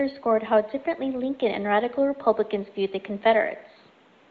underscored how differently Lincoln and Radical Republicans viewed the Confederates.